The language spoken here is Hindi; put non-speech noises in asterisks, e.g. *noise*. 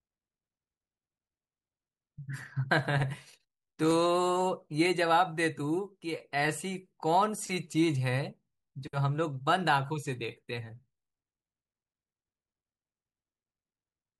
*laughs* तो ये जवाब दे तू कि ऐसी कौन सी चीज है जो हम लोग बंद आंखों से देखते हैं